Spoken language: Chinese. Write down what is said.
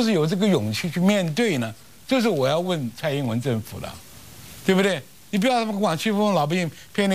是有这个勇气去面对呢？这是我要问蔡英文政府的，对不对？你不要他妈光欺负老百姓，骗那